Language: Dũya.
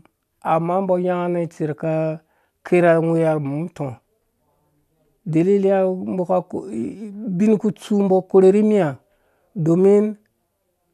amma mbɔ nyanga amang tsɛrh ka kɛrha neka mum itɔ udilili mbɔ ka ubin ku tsu mbɔ korhe rri miha domin